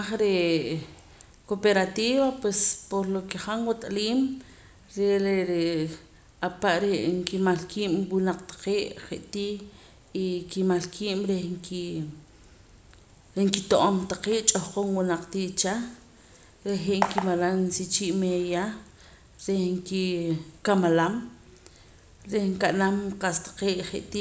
re' cooperativa pues por lo ke han wat'aliim re'ree' apare' nkimal kiib' wunaq taqee' je'tii y nkimal kiib' reh nkii reh kit'oom taqee' ch'ahqon wunaq tiicha reh je' nkimalam sichii' meeya reh nkikamalam reh nka'nam qa'sa taqee' jee'tii